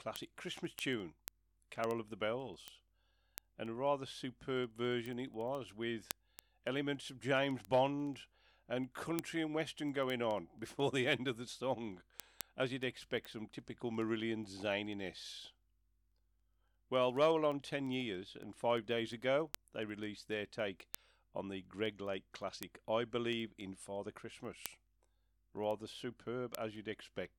classic Christmas tune, Carol of the Bells. And a rather superb version it was, with elements of James Bond and country and western going on before the end of the song, as you'd expect some typical Marillion zaniness. Well, roll on ten years, and five days ago, they released their take on the Greg Lake classic I Believe in Father Christmas. Rather superb as you'd expect.